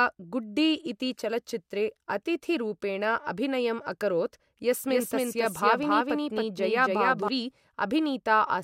गुड्डी इति चलच्चित्रे अतिथिरूपेण अभिनयम् अकरोत्, यस्मिन् तस्य भाविनी पत्नी जया बाधुरी अभिनीता